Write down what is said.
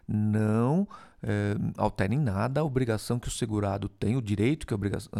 não é, altera em nada a obrigação que o segurado tem, o direito que obriga,